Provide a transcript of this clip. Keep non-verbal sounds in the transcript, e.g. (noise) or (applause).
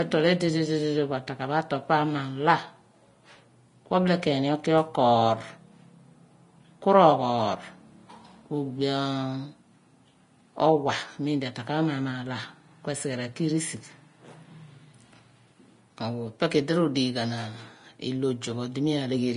etol (unintelligible) ulidudi ku araka atol siphe pho aman la ku obile ken oki okoor ku ro ghoor ku oybi owa mim di araka pho aru aman la ku esighe r'eki r'sigh ipe ku idi rodighi ghan iko ozo pho di nu aleghari